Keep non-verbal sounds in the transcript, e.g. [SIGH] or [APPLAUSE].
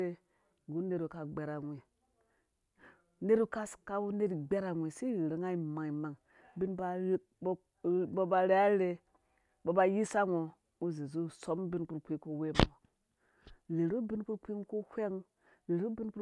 nggu nerh wi ka gberhawi nerh ka ka wu nerh igberhawi si fherhu nga imangmang ubin ba [HESITATION] mbɔ ba rherha rherhe mbɔ ba yisa ngɔ ngɔ zi zu sɔm bin kpurkpii ku wemɔ [NOISE] rherhu ubin kpurkpi ngɔ ku whɛng nggu bin